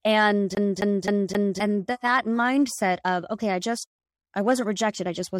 And and that mindset of, okay, I just I wasn't rejected, I just